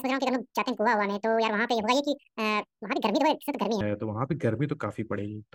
समझ रहा हूँ कि अगर हम लोग जाते हैं गोवा हुआ में तो यार वहाँ पे ये होगा ये कि आ, वहाँ भी गर्मी देखो इसमें तो गर्मी है तो वहाँ पे गर्मी तो काफ़ी पड़ेगी